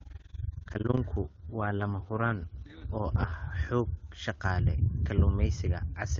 Kalluunku waa lama huraan u ah xoog-shaqaale kalluumaysiga